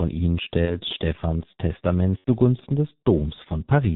ihnen stellt Stephans Testament zugunsten des Doms von Paris